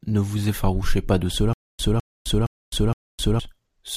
ne vous effarouchez pas de cela, ce